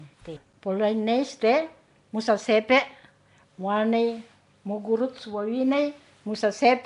polineis te musasepe waney mo gurut su wawiney musasepe